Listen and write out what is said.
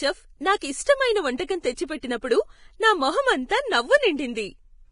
Chef నాకు ఇష్టమైన వంటకం తెచ్చిపెట్టినప్పుడు నా మొహంమంతా నవ్వు నిండింది.